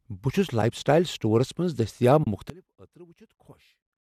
بہٕ چھس lifestyle stores منٛز دٔستیاب مختٔلف عتر وٗچھِتھ خوش۔